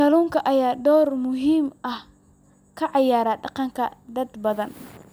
Kalluunka ayaa door muhiim ah ka ciyaara dhaqanka dad badan.